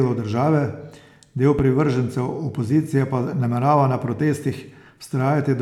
delov države, del privržencev opozicije pa namerava na protestih vztrajati,